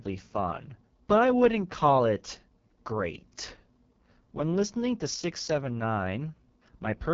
fun, but I wouldn't call it great. When listening to 679, my